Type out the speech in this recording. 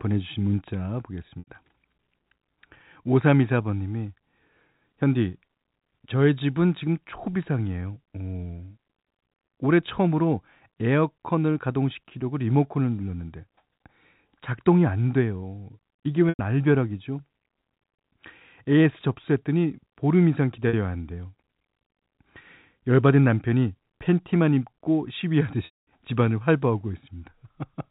보내주신 문자 보겠습니다. 5324번님이 현디 저의 집은 지금 초비상이에요. 오. 올해 처음으로 에어컨을 가동시키려고 리모컨을 눌렀는데 작동이 안 돼요. 이게 왜 날벼락이죠? AS 접수했더니 보름 이상 기다려야 한대요. 열받은 남편이 팬티만 입고 시위하듯이 집안을 활보하고 있습니다.